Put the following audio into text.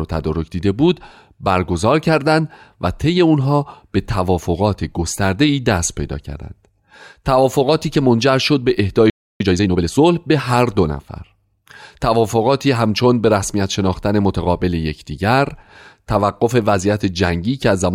رو تدارک دیده بود برگزار کردند و طی اونها به توافقات گسترده ای دست پیدا کردند توافقاتی که منجر شد به اهدای جایزه نوبل صلح به هر دو نفر توافقاتی همچون به رسمیت شناختن متقابل یکدیگر توقف وضعیت جنگی که از